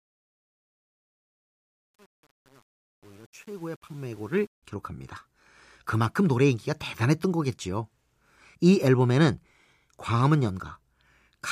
논란이 되죠. 하지만 타격을 입기는커녕 오히려 최고의 판매고를 기록합니다. 그만큼 노래 인기가 대단했던 거겠지요. 이 앨범에는 광화문 연가,